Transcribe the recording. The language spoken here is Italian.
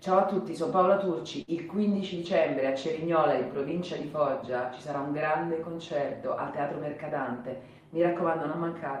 Ciao a tutti, sono Paola Turci. Il 15 dicembre a Cerignola, in provincia di Foggia, ci sarà un grande concerto al Teatro Mercadante. Mi raccomando, non mancate,